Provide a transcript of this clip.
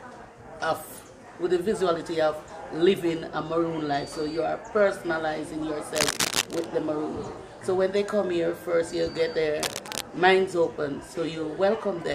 of with the visuality of living a maroon life. So you are personalizing yourself with the Maroons. So when they come here first, you'll get their minds open. So you welcome